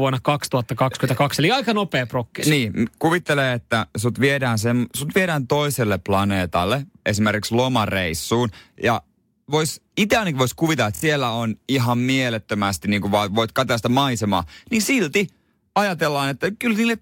vuonna 2022, eli aika nopea prokkis. Niin, kuvittelee, että sut viedään, sen, sut viedään toiselle planeetalle, esimerkiksi lomareissuun, ja vois, itse ainakin voisi kuvitella, että siellä on ihan mielettömästi, niin kuin voit katsoa sitä maisemaa, niin silti ajatellaan, että kyllä niille